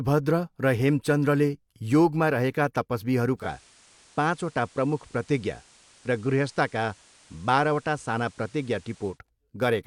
हरिभद्र र हेमचन्द्रले योगमा रहेका तपस्वीहरूका पाँचवटा प्रमुख प्रतिज्ञा र गृहस्थका बाह्रवटा साना प्रतिज्ञा टिपोट गरेका